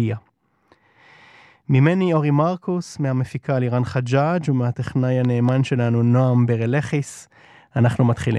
ממני אורי מרקוס, מהמפיקה לירן חג'אג' ומהטכנאי הנאמן שלנו נועם ברלכיס. אנחנו מתחילים.